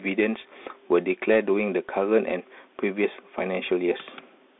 dividends were declared during the current and previous financial years